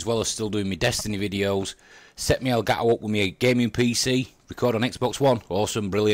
as well as still doing my Destiny videos. Set me Elgato up with my gaming PC, record on Xbox One, awesome, brilliant,